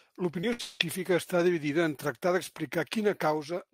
L'opinió científica està dividida en tractar d'explicar quina causa